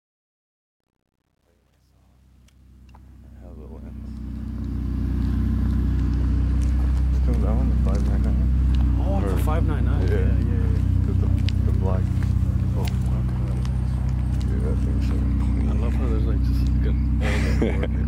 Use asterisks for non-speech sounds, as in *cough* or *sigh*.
played myself. I have the lens. 599? Oh, or, the 599. Yeah, yeah, yeah. yeah. The, the, the black. *laughs*